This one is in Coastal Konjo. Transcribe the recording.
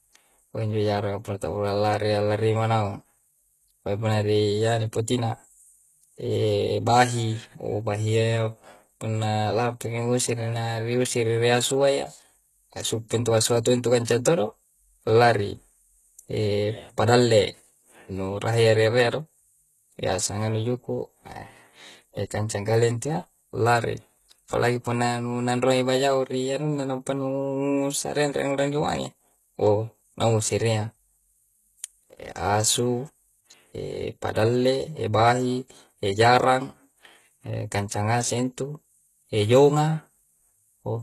wenjo yara pluta yalare-layare manaong. Wapunna re yanu putina, bahi bahiye punna lape ngusur na yuisirna suwaya na su'pena suatu wayantoro, lari. pada'le no raheya rere do, ya sangan yukku kancagaleng tya lari. Falai funna nu nangronge fajau riya nu nampa nu sarereng nu randeng dengwae, oo nau sereya asu, pada'le, bahi, ejarang, kanca ngaseng ntu, jongan,